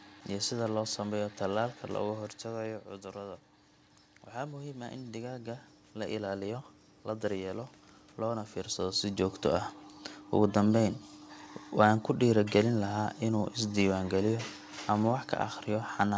iyo sida loo sameeyo tallaalka looga hortagayo cudurrada. Waxaa muhiim ah in digaagga la ilaaliyo, la daryeelo, loona fiirsado si joogto ah. Ugu dambayn, waan ku dhiirrigelin lahaa in uu isdiiwaangeliyo ama wax ka akhriyo